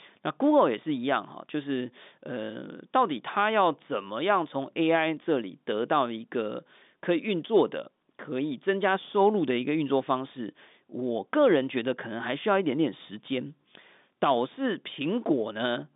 那 Google 也是一样哈，就是呃，到底他要怎么样从 AI 这里得到一个可以运作的、可以增加收入的一个运作方式？我个人觉得可能还需要一点点时间，导致苹果呢？